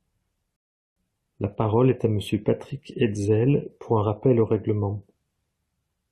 La parole est à Monsieur Patrick Hetzel, pour un rappel au règlement.